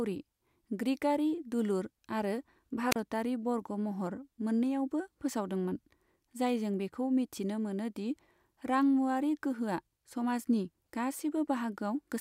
खावरि, ग्रीकआरि 'दुलुर' आरो भारतारि 'बर्ग' महर मोन्नैआवबो फोसावदोंमोन, जायजों बेखौ मिथिनो मोनो दि रांमुवारि गोहोआ समाजनि गासिबो बाहागोआव